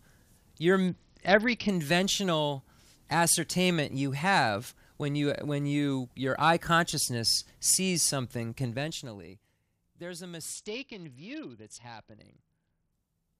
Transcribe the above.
You're every conventional ascertainment you have when you when you your eye consciousness sees something conventionally there's a mistaken view that's happening